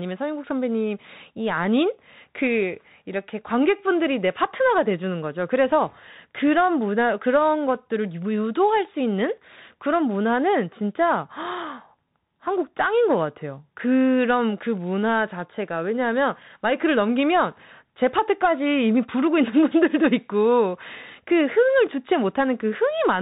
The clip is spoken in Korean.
아니면 서인국 선배님이 아닌 그 이렇게 관객분들이 내 파트너가 돼주는 거죠. 그래서 그런 문화, 그런 것들을 유도할 수 있는 그런 문화는 진짜 한국 짱인 것 같아요. 그럼 그 문화 자체가. 왜냐하면 마이크를 넘기면 제 파트까지 이미 부르고 있는 분들도 있고 그 흥을 주체 못하는 그 흥이 많은